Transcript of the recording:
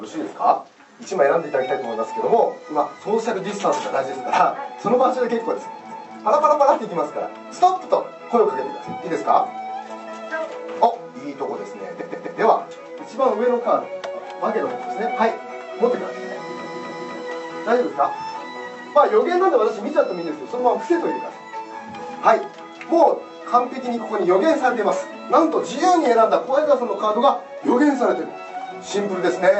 ろしいですか1枚選んでいただきたいと思いますけども今ソーシャルディスタンスが大事ですからその場所で結構ですパラパラパラっていきますからストップと声をかけてくださいいいですかおいいとこですねでは一番上のカードバケの方ですねはい持ってください、ね、大丈夫ですかまあ予言なんで私見ちゃってもいいんですけどそのまま伏せといてくださいはいもう完璧にここに予言されていますなんと自由に選んだ小枝さんのカードが予言されてるシンプルですね